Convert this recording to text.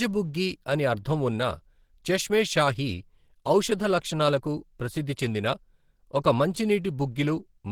బుగ్గి అని అర్ధం ఉన్న చష్మే షాహి, ఔషధ లక్షణాలకు ప్రసిద్ధి చెందిన ఒక మంచినీటి బుగ్గిలు